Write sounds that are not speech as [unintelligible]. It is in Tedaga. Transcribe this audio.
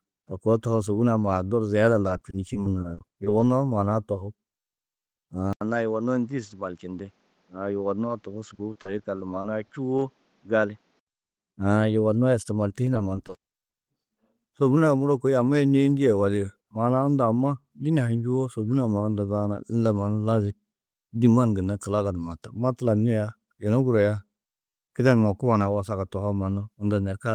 To koo tohoo, sôbun-ã maa dòor ziyeda laabčinî čîĩ munumo nuũ. Yugonnoó maana-ã tohú. Aã anna-ã yugonnoó ndû istimaalčindi? Aã yugonnoó tobus sûbou toi yikallu maana-ã čûwo gali. Aã yugonnoó istimaalti hunã to. Sôbun-ã muro kôi amma yê nêyindie yugó dige. Maana-ã unda amma dîne-ã ha njûwo sôbun-ã mannu unda [unintelligible] Unda mannu lazim dîimannu gunna kulagaa numaa tam. Matlan nû aya: Yunu guru aya kideŋuũ kuba nuã wasaga tohoo mannu, unda nerkaa